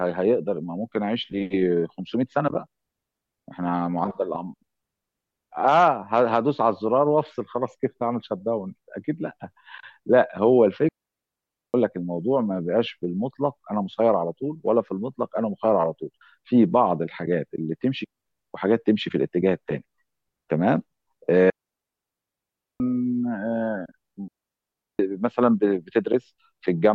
هي- هيقدر ما ممكن اعيش لي 500 سنه بقى احنا معدل العمر اه ه- هدوس على الزرار وافصل خلاص كيف اعمل شت داون اكيد لا. لا هو الفكره بقول لك الموضوع ما بقاش بالمطلق انا مسير على طول ولا في المطلق انا مخير على طول في بعض الحاجات اللي تمشي وحاجات تمشي في الاتجاه التاني تمام آه، آه، ب- مثلا ب- بتدرس في الجامعه